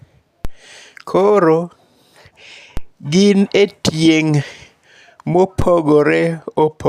Koro, gin e tieng' mopogore